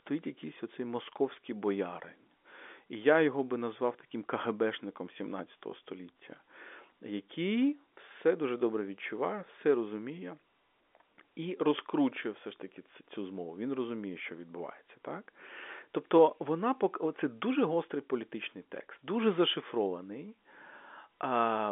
стоїть якийсь оцей московський боярин. І я його би назвав таким КГБшником 17 століття, який все дуже добре відчуває, все розуміє і розкручує все ж таки цю змову. Він розуміє, що відбувається, так? Тобто, вона пок... це дуже гострий політичний текст, дуже зашифрований. А